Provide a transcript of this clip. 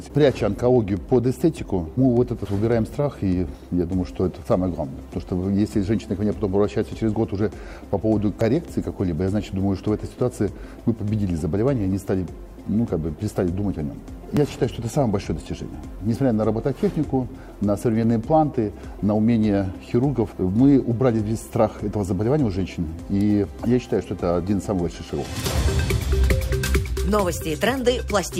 Пряча онкологию под эстетику, мы вот этот убираем страх, и я думаю, что это самое главное. Потому что если женщина ко мне потом обращается через год уже по поводу коррекции какой-либо, я, значит, думаю, что в этой ситуации мы победили заболевание, они стали, ну, как бы, перестали думать о нем. Я считаю, что это самое большое достижение. Несмотря на робототехнику, на современные импланты, на умение хирургов, мы убрали весь страх этого заболевания у женщин. И я считаю, что это один из самых больших шагов. Новости и тренды пластической